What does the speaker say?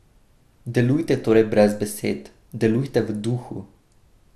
Delujte torej brez besed, delujte v duhu!